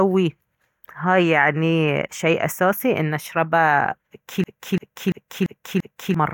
هاي يعني شي اساسي ان اشربه كل